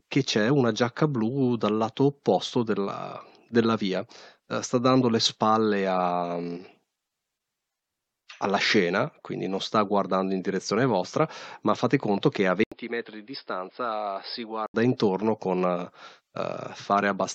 che c'è una giacca blu dal lato opposto della, della via. Eh, sta dando le spalle a, alla scena, quindi non sta guardando in direzione vostra, ma fate conto che a 20 metri di distanza si guarda intorno con eh, fare